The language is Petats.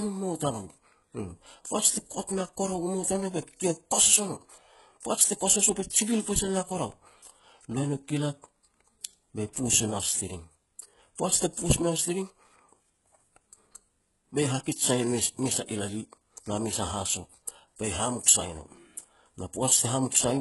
no mou tanou. Poaj te kot mea korao u mou tanou be kosos o no. Poaj te koso u be jibil poij ne na korao. Lu e nu kilat, be pus e na sitiring. Poaj te pus meau a sitiring, be eiau hakij sai na mes a ilali na mes a hasop, be hamuk sai no. Na poaj te hamuk sai